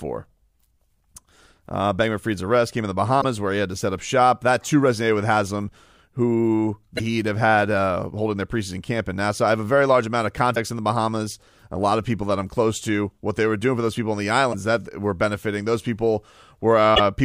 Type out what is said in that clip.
for. Uh, Bankman Fried's arrest came in the Bahamas, where he had to set up shop. That too resonated with Haslam who the Heat have had uh, holding their preseason camp in Nassau. I have a very large amount of contacts in the Bahamas. A lot of people that I'm close to, what they were doing for those people on the islands that were benefiting. Those people were uh, people